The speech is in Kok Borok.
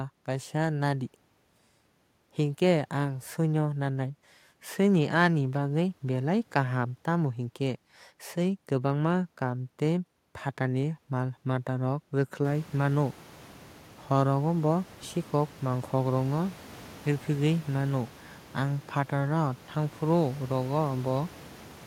kaisa nadi hinkhe ang sui no nanai. Sui no ani bagwui belai kaham tamo hinkhe sui kwbangma kaam tei fatarni mal mata rwkhlai o mano. Hor rogo bo sikok mangkhok rok rifrigwui mano. Ang fatar o thangfru rogo bo